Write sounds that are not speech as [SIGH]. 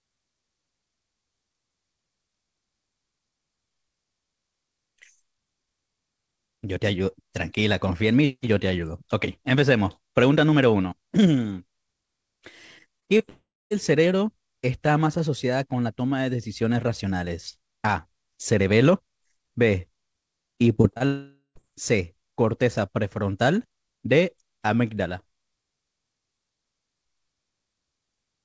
Yo te ayudo. Tranquila, confía en mí, y yo te ayudo. Ok, empecemos. Pregunta número uno. [CLEARS THROAT] ¿Qué del cerebro está más asociada con la toma de decisiones racionales? A. Cerebelo. B. Hipotálamo. C. Corteza prefrontal. D. Amígdala.